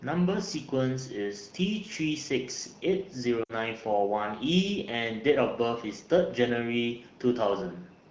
Number sequence IS T three six eight Zero nine four one E and Date of birth IS Third January two thousand